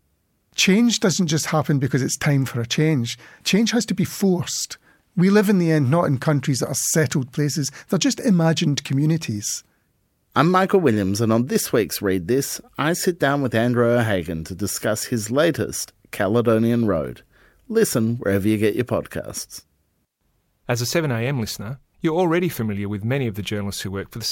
change doesn't just happen because it's time for a change. Change has to be forced. We live in the end not in countries that are settled places, they're just imagined communities. I'm Michael Williams, and on this week's Read This, I sit down with Andrew O'Hagan to discuss his latest, Caledonian Road. Listen wherever you get your podcasts. As a 7am listener, you're already familiar with many of the journalists who work for the